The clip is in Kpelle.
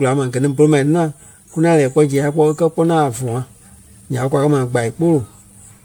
gula ma gɛ ni polu ma ti ŋaŋ kú ŋaŋ lɛ́ɛ kpɔ́ zîa kpɔ́ e kɛ́ kpɔ ŋaŋ a fûa. Nya ɓé kwa kɛ́ ma gbai kpólo.